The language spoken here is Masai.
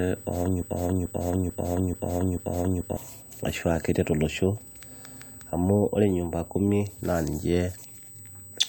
oo nyumba ashuua keret olosho amu ore nyumba kumi naa ninche